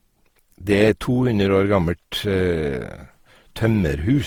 Det er et to hundre år gammelt tømmerhus.